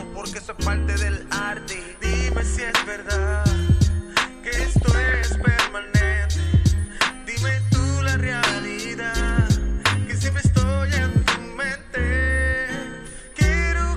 porque eso es parte del arte. Dime si es verdad.